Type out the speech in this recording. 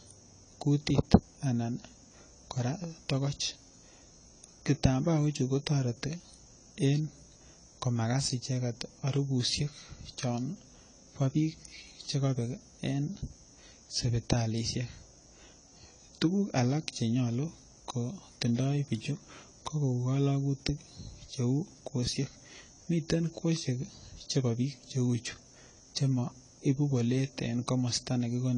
kutit, anan kora tokoch ,kitambaochu kotoret komakas kora harubusiek chombo biik chekobek en sipitalisiek ,tuguk alak chenyolu kotindoi bichu ko kalokutik cheu kwosiek miten kwaosiek chebo biik cheu chuu chemo ibu bolet en komosta nekikonoren